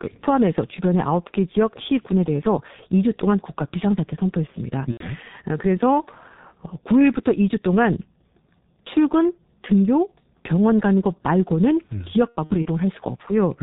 그 포함해서 주변의 9개 지역 시군에 대해서 2주 동안 국가 비상사태 선포했습니다. 어, 그래서 9일부터 2주 동안 출근, 등교, 병원 가는 것 말고는 음. 지역 밖으로 이동을 할 수가 없고요.